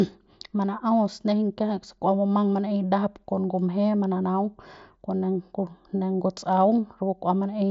mana'aus nejeiñ kiajai se kua bumang manaei ndajap kon ngumje mananaung kon ne kon ne ngutsaung rapu kua manaei